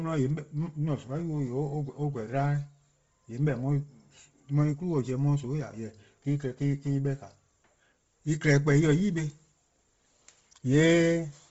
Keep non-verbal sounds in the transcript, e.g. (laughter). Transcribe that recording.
'di :yee' (hesitation) 'an :soon'+ :nyne :yee' (hesitation) en :gweh 'dba-a 'weh. :yee' 'on 'beh-dih? (hesitation) 'On 'ye 'de en klu-' dih pobo ;on 'ye 'de :soon' ya 'weh, jorwor en klehkpeh :kaa en 'beh :naa. En klehkpeh en se 'i 'beh. :yee'